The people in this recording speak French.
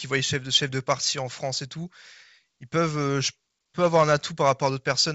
qu'ils voient les chefs de chefs de parti en France et tout, ils peuvent, heu, je peux avoir un atout par rapport à d'autres personnes,